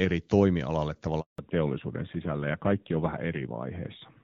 eri toimialalle tavallaan tämän teollisuuden sisällä, ja kaikki on vähän eri vaiheessa.